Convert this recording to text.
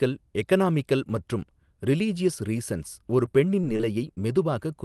economical மற்றும் religious reasons ஒரு பெண்ணின் நிலையை மெதுவாகக்